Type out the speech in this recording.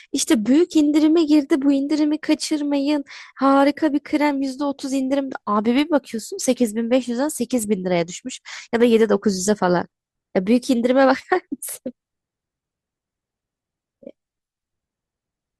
işte büyük indirime girdi bu indirimi kaçırmayın harika bir krem %30 indirim abi bir bakıyorsun sekiz bin beş yüzden 8000 liraya düşmüş ya da 7900'e falan ya büyük indirime bak